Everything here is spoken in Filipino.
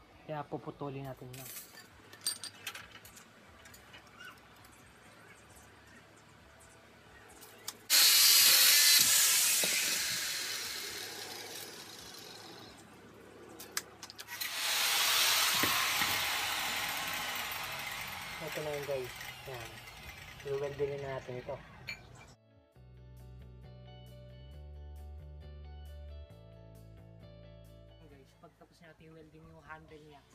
Kaya puputulin natin na ito na yun guys yan i-weld din natin ito pagtapos natin welding yung handle niya